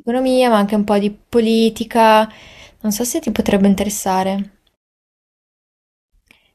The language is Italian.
economia, ma anche un po' di politica. Non so se ti potrebbe interessare.